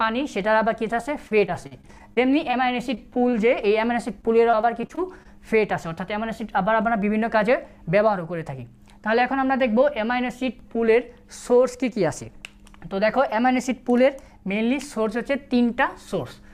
পানি সেটার আবার কী আছে ফেট আছে তেমনি অ্যামাইন অ্যাসিড পুল যে এই অ্যামাইন অ্যাসিড পুলেরও আবার কিছু ফেট আছে অর্থাৎ অ্যামাইন অ্যাসিড আবার আমরা বিভিন্ন কাজে ব্যবহারও করে থাকি তাহলে এখন আমরা দেখব অ্যামাইন অ্যাসিড পুলের সোর্স কী কী আছে তো দেখো অ্যামাইন অ্যাসিড পুলের মেনলি সোর্স হচ্ছে তিনটা সোর্স